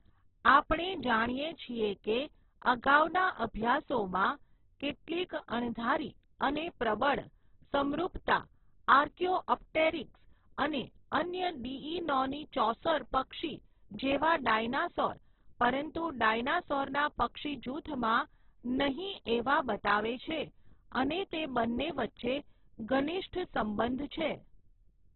આપણે જાણીએ છીએ કે, અગાઉના અભ્યાસોમાં, કેટલીક અણધારી, અને પ્રબળ, સમરુપતા, આર્કીયોઅપટેરીક્સ, અને અન્ય ડીઈનોનીચોસૌર પક્ષી જેવા ડાયનાસોર, પરંતુ ડાયનાસૉરના પક્ષી જૂથમાં, નહીં એવા બતાવે છે, અને તે બન્ને વચ્ચે ઘનિષ્ઠ સંબંધ છે.